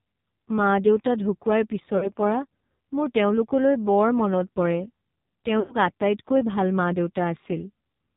মা দেউতা ঢুকুৱাৰ পিছৰে পৰা মোৰ তেওঁলোকলৈ বৰ মনত পৰে। তেওঁলোক আটাইতকৈ ভাল মা দেউতা আছিল।